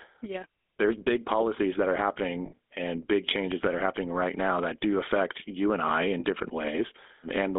Yeah there's big policies that are happening and big changes that are happening right now that do affect you and I in different ways and the